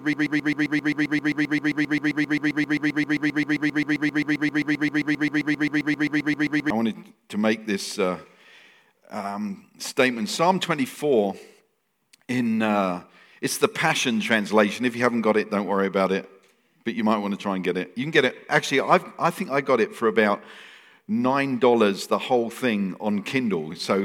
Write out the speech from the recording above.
I wanted to make this uh, um, statement. Psalm 24 in uh, it's the Passion translation. If you haven't got it, don't worry about it, but you might want to try and get it. You can get it. Actually, I've, I think I got it for about nine dollars the whole thing on Kindle, so